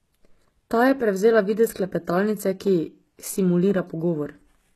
Ta je prevzela videz klepetalnice, ki simulira pogovor.